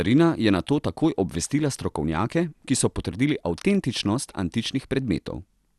Carina je nato takoj obvestila strokovnjake, ki so potrdili avtentičnost antičnih predmetov.